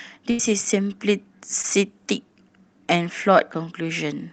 this is simplistic and flawed conclusion